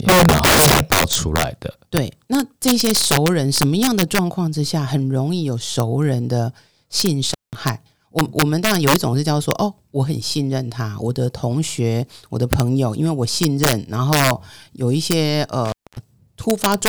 年，然后才爆出来的。对，那这些熟人什么样的状况之下，很容易有熟人的性伤害？我我们当然有一种是叫做哦，我很信任他，我的同学、我的朋友，因为我信任，然后有一些呃突发状